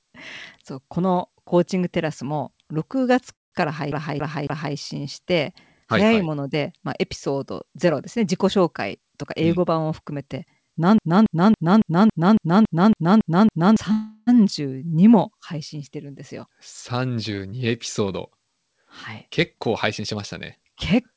そうこのコーチングテラスも6月から配信して早いもので、はいはい、まあ、エピソード0ですね自己紹介とか英語版を含めて、うん、なん32も配信してるんですよ32エピソードはい結構配信しましたね結